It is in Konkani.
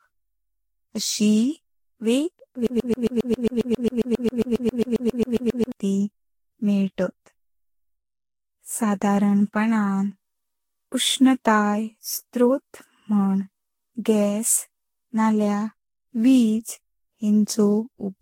सवाई असली। सायकलिंग करपाक जया मगेऱ मानुस